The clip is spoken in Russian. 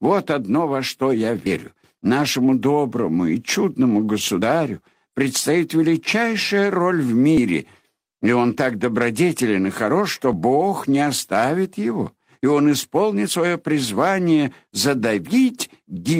Вот одно, во что я верю. Нашему доброму и чудному государю предстоит величайшая роль в мире, и он так добродетелен и хорош, что Бог не оставит его, и он исполнит свое призвание задавить гидру